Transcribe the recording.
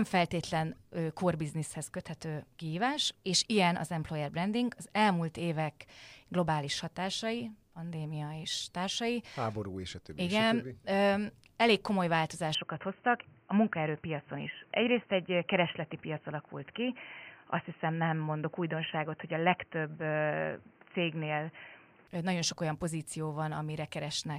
feltétlen core businesshez köthető kihívás, és ilyen az employer branding. Az elmúlt évek globális hatásai, pandémia és társai. Háború és a többi. Igen, a többi. Ö, elég komoly változásokat hoztak a munkaerőpiacon is. Egyrészt egy keresleti piac alakult ki. Azt hiszem nem mondok újdonságot, hogy a legtöbb ö, cégnél nagyon sok olyan pozíció van, amire keresnek